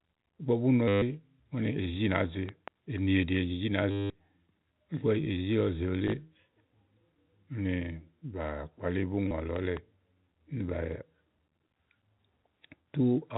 Ìgbɔ bùni nɔ ùni èJìJì nàá ze ènìèɖi èJìJì nàá ùni bà kpalí bùni ìŋòwà lɔ ɔ̀lɛ̀ ùni bà tù